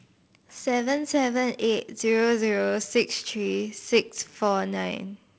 seven seven eight zero zero six three six four nine